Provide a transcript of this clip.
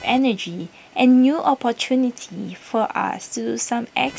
energy and new opportunity for us to do some